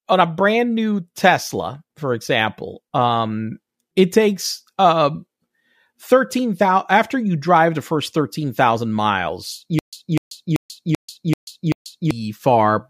on a brand new Tesla, for example, um, it takes uh, thirteen thousand after you drive the first thirteen thousand miles. You're be far